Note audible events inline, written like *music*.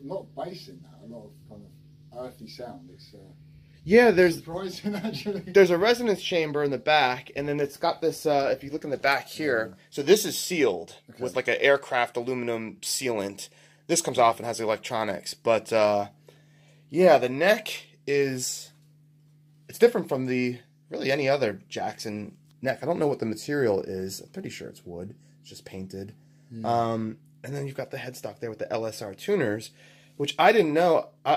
a lot of bass in that, a lot of kind of earthy sound. It's uh, yeah, there's *laughs* There's a resonance chamber in the back, and then it's got this. Uh, if you look in the back here, yeah. so this is sealed okay. with like an aircraft aluminum sealant. This comes off and has electronics, but uh, yeah, the neck is it's different from the really any other Jackson neck. I don't know what the material is. I'm pretty sure it's wood. It's just painted. Mm. Um, and then you've got the headstock there with the LSR tuners, which I didn't know.